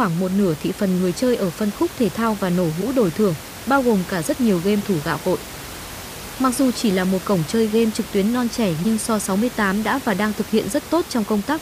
khoảng một nửa thị phần người chơi ở phân khúc thể thao và nổ hũ đổi thưởng, bao gồm cả rất nhiều game thủ gạo cội. Mặc dù chỉ là một cổng chơi game trực tuyến non trẻ nhưng So 68 đã và đang thực hiện rất tốt trong công tác